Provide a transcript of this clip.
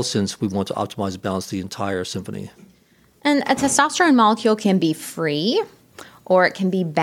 since we want to optimize and balance the entire symphony. And a testosterone molecule can be free or it can be